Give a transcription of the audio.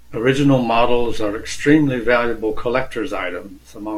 Original models are extremely valuable collector's items among